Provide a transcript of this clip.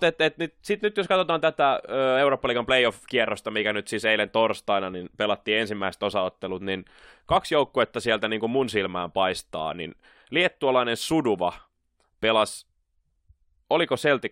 et, et, nyt, sit nyt jos katsotaan tätä Eurooppa-liigan playoff-kierrosta, mikä nyt siis eilen torstaina niin pelattiin ensimmäiset osaottelut, niin kaksi joukkuetta sieltä niin kuin mun silmään paistaa, niin liettualainen Suduva pelasi oliko Celticin